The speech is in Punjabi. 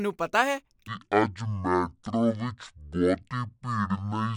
ਪਤਾ ਹੈ ਕਿ ਅੱਜ ਮੈਟਰੋ ਵਿੱਚ ਬਹੁਤੀ ਭੀੜ ਨਹੀਂ